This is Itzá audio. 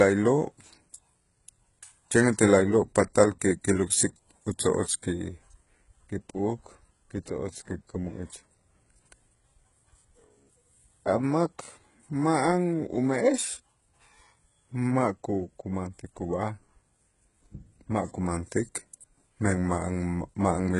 laylo' chen etel laylo' patal ki- kiluk'sik utzo'otz ki- kip'u'uk kitzo'otz kikämä'äch, a' mak ma'an ume'ex, ma' ku- kumansik ub'aj, ma' kumansik men ma'an